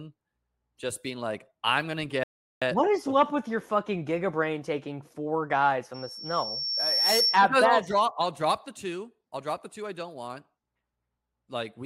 Just being like, I'm gonna get. What is up with your fucking gigabrain taking four guys from this? No, I, I, best... I'll drop. I'll drop the two. I'll drop the two I don't want. Like